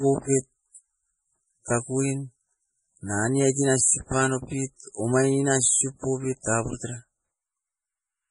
poupet takuin, naniai kinna sisiup pan oupit omain ina sisiup pubit taburut era